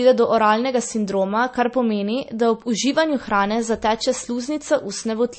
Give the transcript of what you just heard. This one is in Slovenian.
pride do oralnega sindroma, kar pomeni, da ob uživanju hrane zateče sluznica ustne